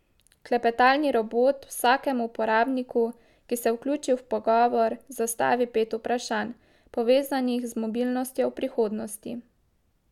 Klepetalni robot vsakemu uporabniku, ki se vključi v pogovor, zastavi pet vprašanj, povezanih z mobilnostjo v prihodnosti.